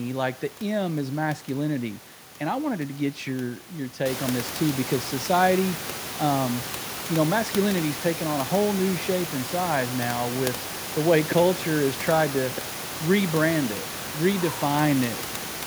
Like the M is masculinity, and I wanted to get your your take on this too because society. Um, you know, masculinity's taken on a whole new shape and size now with the way culture has tried to rebrand it, redefine it,